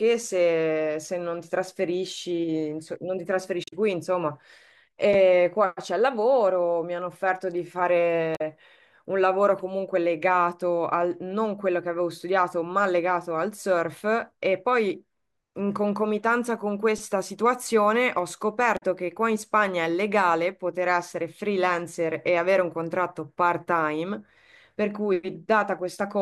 se, se non ti trasferisci, inso- non ti trasferisci qui, insomma, e qua c'è il lavoro, mi hanno offerto di fare un lavoro comunque legato al, non quello che avevo studiato, ma legato al surf e poi in concomitanza con questa situazione ho scoperto che qua in Spagna è legale poter essere freelancer e avere un contratto part-time, per cui data questa